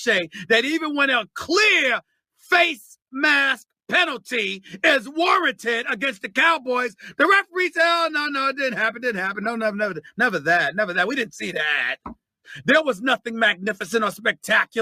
that even when a clear face mask penalty is warranted against the Cowboys. The referee said, oh, no, no, it didn't happen, didn't happen. No, never, never, never that, never that. We didn't see that. There was nothing magnificent or spectacular